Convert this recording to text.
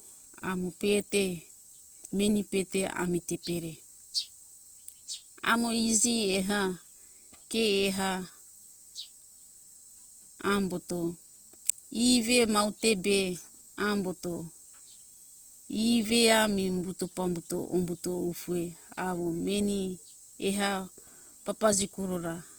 amo pete meni pete ami te pere amo iji eha. ke eha amboto ie ve maute be amboto ie ve ami umboto pambuto umbuto ufue avo meni eha papaji kuro ra